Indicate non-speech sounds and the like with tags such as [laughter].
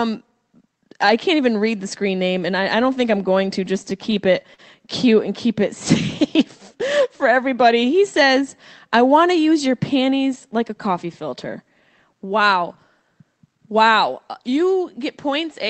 I can't even read the screen name, and I, I don't think I'm going to just to keep it cute and keep it [laughs] safe for everybody. He says, I want to use your panties like a coffee filter. Wow. Wow. You get points A